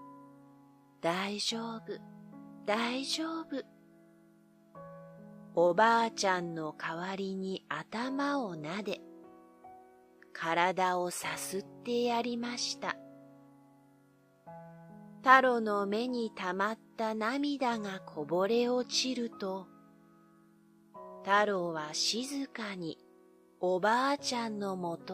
大丈夫、大丈夫。おばあちゃんの代わりに頭をなで、体をさすってやりました。太郎の目にたまった涙がこぼれ落ちると、太郎は静かにおばあちゃんのもと